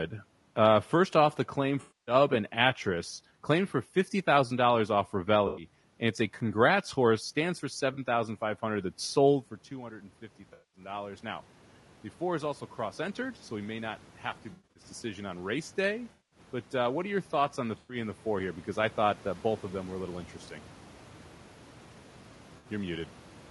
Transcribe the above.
Uh, first off, the claim Dubb and Atras claimed for fifty thousand dollars off Ravelli, and it's a congrats horse. Stands for seven thousand five hundred. That's sold for two hundred and fifty thousand dollars. Now, the four is also cross entered, so we may not have to make this decision on race day. But uh, what are your thoughts on the three and the four here? Because I thought uh, both of them were a little interesting. You're muted.